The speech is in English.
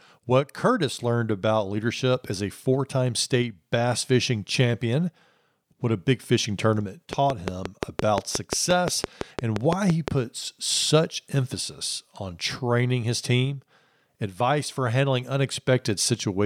What Curtis learned about leadership as a four time state bass fishing champion, what a big fishing tournament taught him about success, and why he puts such emphasis on training his team, advice for handling unexpected situations